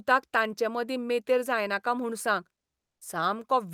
पुताक तांचेमदीं मेतेर जायनाका म्हूण सांग. सामको